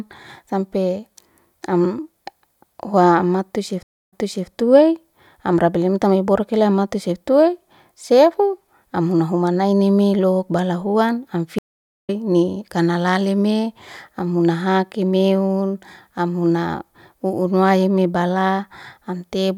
sampe hua amhatu sheftuwe amra bilimutamiborokele amhatu shefutwe. Sefutwe amhuna huamnainami luhok bala huan amfiti ni kanalalalime amhuna hakimeu amhuna unuayimi bala amtebu